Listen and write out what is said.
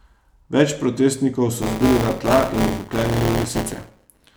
Več protestnikov so zbili na tla in jih vklenili v lisice.